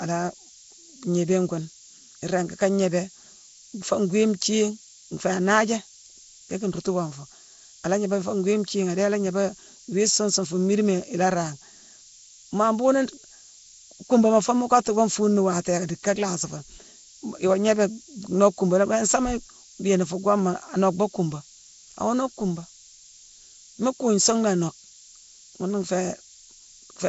ala- gnéébéne ghune iringi ka gnéébé foo ngwii nthiigh, nféé anaaja yicki nruutu wonfu. Ala gnéébé foo ngwii nthiigh, adéé la gnééba wii suun sune fuu mmiidima ila raagh. Maa mbhuughune kuumbama fuune mu kottu woo fuuni waatég, diicka lhaasi fuune. Mbon-iwoo gnéébé nock kuumba déé, baari nsaama dééyeni fuu gwomma, anockba kuumba? Awoo nocka kuumba. Mii kuugne suungh na nock. Ghuna nféé